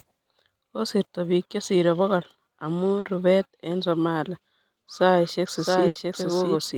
kosirto bik che sirei 100 amu rubet eng somalia saisiek 8 che kakosirto.